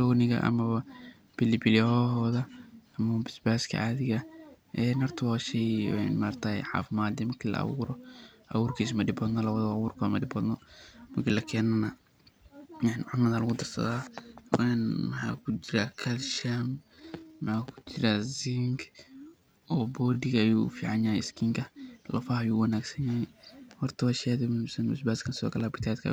barbaroniga ama pili hoho wa muhim oo jirka u fican ila waliged ayu jirka dhisa oo wax qabta cadina mahaan horta wa shey aad u muhim san oo